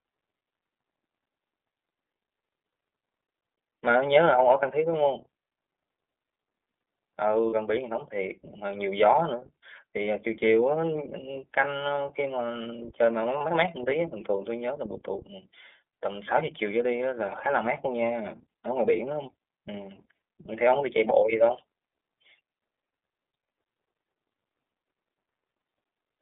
mà nhớ là ông ở Phan Thiết đúng không ừ gần biển thì nóng thiệt mà nhiều gió nữa thì à, chiều chiều á, canh à, khi mà trời mà mát mát mát một tí á, bình thường tôi nhớ là buổi tối ừ, tầm 6 giờ chiều trở đi á là khá là mát luôn nha ở ngoài biển á ừ. thì ông thì chạy bộ gì đâu